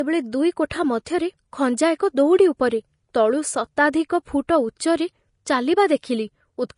ଯେତେବେଳେ ଦୁଇ କୋଠା ମଧ୍ୟରେ ଖଞ୍ଜା ଏକ ଦଉଡ଼ି ଉପରେ, ତଳୁ ଶତାଧିକ ଫୁଟ ଉଚ୍ଚରେ, ଚାଲିବା ଦେଖିଲି,